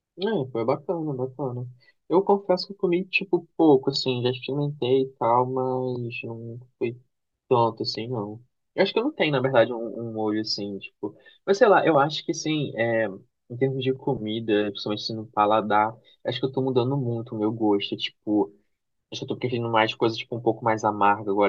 É, foi bacana, bacana. Eu confesso que eu comi, tipo, pouco, assim, já experimentei e tal, mas não foi tanto, assim, não. Eu acho que não tem, na verdade, um, um molho, assim, tipo... Mas, sei lá, eu acho que, assim, é, em termos de comida, principalmente assim, no paladar, acho que eu tô mudando muito o meu gosto, tipo... Acho que eu tô preferindo mais coisa, tipo, um pouco mais amarga agora,